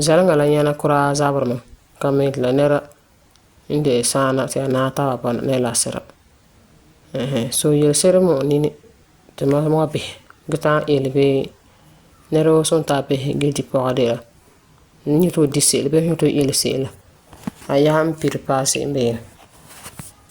Zɛleŋa la nyɛna kuraa zaberi mɛ. Kambenti la nɛra n de saana ti ya naɛ taaba bɔna nɛra la a sira. Ɛɛn hɛɛn. So yelese'ere n mu'ɛ nini ti mam wan bisɛ gee ta'am ele bii nɛra woo suni ti a bisɛ ge di pɔga de la fum n yeti fu di se'em bii fu yeti fu ele se'em la, a yɛm n pire paa se'em beene.